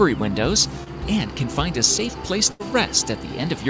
windows, and can find a safe place to rest at the end of your